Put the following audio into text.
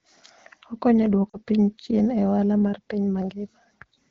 Okonyo e duoko piny chien e ohala mar piny mangima.